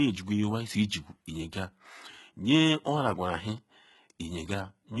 nye jigu iwai nu nhe isi jigu iyega nye oragu ewhi nyiga nye